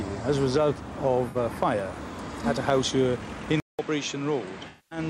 as a result of uh, fire at a house here in Corporation Road. And